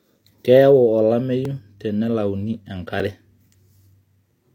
keyau olameyuu eleuni enkare